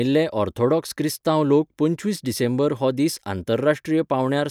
सांगिल्ले ऑर्थोडॉक्स क्रिस्तांव लोक पंचवीस डिसेंबर हो दीस आंतरराश्ट्रीय पांवड्यार